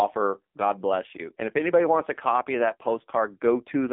offer. God bless you. And if anybody wants a copy of that postcard, go to